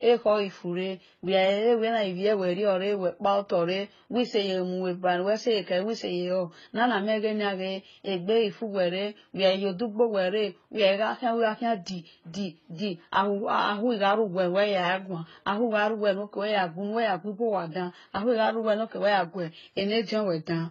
ekho khi fure weh ghaghi e̱ weh na ghi brie weh kpabboto wi-seye mueba nuwe lekele wi saye lo bhegia na mie weh gha mo dugho wigha khian di-di-di ahu gharu we e̱ nu weh ya ya gha gua ahu gha ruwele nuwe ya ya gui bowa dan ahu gha ruwele no weh yan ya gue̱ ne diowe dan